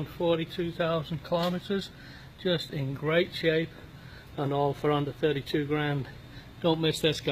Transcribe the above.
42,000 kilometres, just in great shape, and all for under 32 grand. Don't miss this